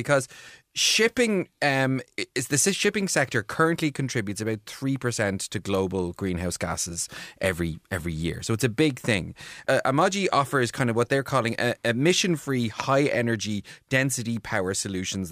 because shipping um, is the shipping sector currently contributes about 3% to global greenhouse gases every every year so it's a big thing uh, Amogy offers kind of what they're calling a emission-free high energy density power solutions